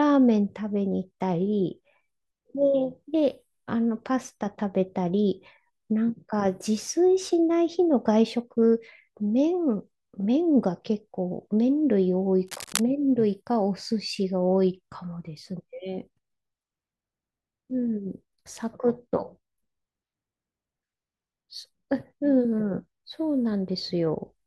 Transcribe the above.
ラーメン食べに行ったり、で、で、あの、パスタ食べたり、なんか、自炊しない日の外食、麺、麺が結構、麺類多いか、麺類かお寿司が多いかもですね。うん、サクッと。すうんうん、そうなんですよ。